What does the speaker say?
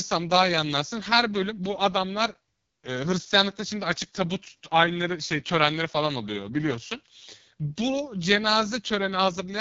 daha iyi anlarsın. Her bölüm bu adamlar e, Hristiyanlıkta şimdi açık tabut ayinleri şey törenleri falan oluyor biliyorsun. Bu cenaze töreni hazırlayan